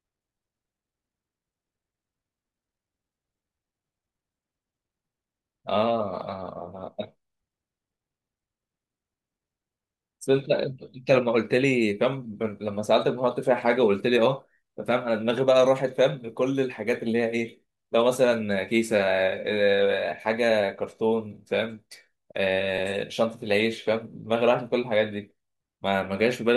آه آه آه آه. بس انت انت لما قلت لي فاهم لما سالتك بحط فيها حاجه وقلت لي اه فاهم انا دماغي بقى راحت فاهم لكل الحاجات اللي هي ايه لو مثلا كيسه آه، حاجه كرتون فاهم آه، شنطه العيش فاهم دماغي راحت لكل الحاجات دي ما ما جاش في بالي